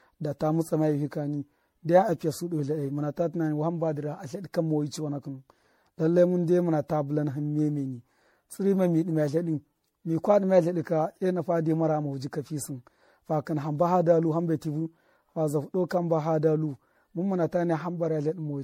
mutsama wṫhṫ kani ndyam a pṫyasu a tladai. Hamba dṫ ra a tladṫ ka moyi chonakṫ nu lallai mundai muna ta bulana hin miya miyeni tsṫrṫ ma mi dima tladṫ mikwa dṫma tladṫ ka ena fade mara ghama hu jika fi sṫn fu kṫna hamba fada lu hamba tṫvu fa zafu doo kam ba fada lu mun muna ta naya hamba ra tladṫ moyi